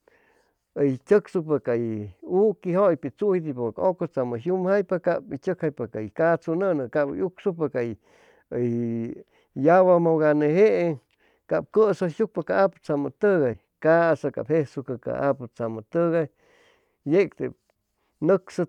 hʉy tzʉcsucpa cay uqui jʉypit chujitipʉ ca ʉcʉtzamʉ hʉy yumjaipa cap hʉy tzʉcjaipa cay cachu nʉnʉg cap hʉy ucsucpa cay hʉy yahuamʉg'anegeen cap cʉshʉysucpa ca aputzamʉtʉgay ca'sa cap jesucʉ ca aputzamʉtʉgay yec tep nʉcsʉ